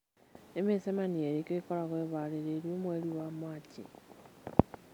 Nĩ mĩcemanio ĩrĩkũ ĩkoragwo ĩhaarĩirio mweri wa Machi